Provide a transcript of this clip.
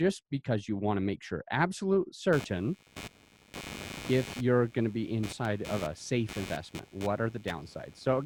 just because you want to make sure absolute certain if you're going to be inside of a safe investment what are the downsides so